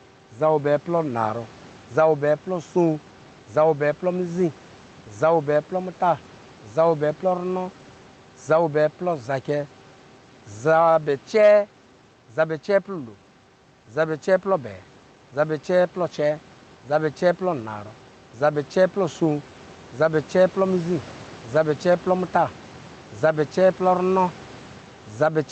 zabɛ bɛɛ plɔ anaarɔ zabɛ bɛɛ plɔ aso, zabɛ bɛɛ plɔ mizi, zabɛ bɛɛ plɔ muta, zabɛ bɛɛ plɔ runɔ, zabɛ bɛɛ plɔ zacɛ, zabɛ acɛɛ, zabɛ cɛɛ plɔ lon, zabɛ cɛɛ plɔ abɛɛ, zabɛ cɛɛ plɔ acɛɛ, zabɛ cɛɛ plɔ anaarɔ, zabɛ cɛɛ plɔ aso, zabɛ cɛɛ plɔ mizi zabɛ cɛɛ plɔ muta, zabɛ cɛɛ plɔ runɔ, zabɛ